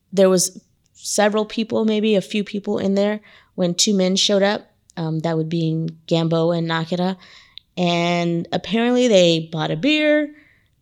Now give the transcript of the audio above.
There was several people, maybe a few people in there when two men showed up. Um, that would be Gamboa and Najera, And apparently they bought a beer,